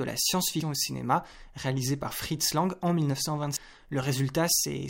la science-fiction au cinéma, réalisé par Fritz Lang en 1927. Le résultat, c'est